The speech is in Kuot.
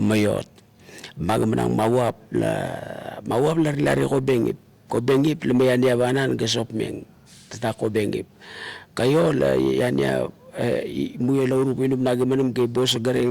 maiot. Magimanang mavap, mavap la tale are kobengip, kobengip la mania panan ga sapmeng, tatak kobengip. Kaio la iania muio laurup, inum na kimanam ga ibo sagaraieng